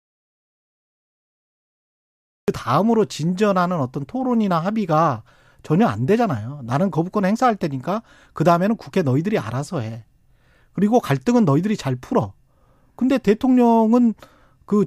나오는 다음으로 진전하는 어떤 토론이나 합의가 전혀 안 되잖아요. 나는 거부권 행사할 테니까 그 다음에는 국회 너희들이 알아서 해. 그리고 갈등은 너희들이 잘 풀어. 근데 대통령은 그